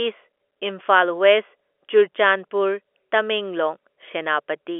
Is, Imphal west, Churachandpur, Tamenglong, Senapati.